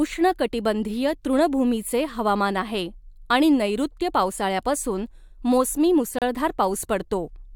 उष्णकटिबंधीय तृणभूमीचे हवामान आहे आणि नैऋत्य पावसाळ्यापासून मोसमी मुसळधार पाऊस पडतो.